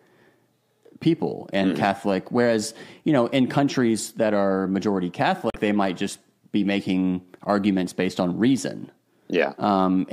people and mm. Catholic. Whereas, you know, in countries that are majority Catholic, they might just be making arguments based on reason. Yeah. Um,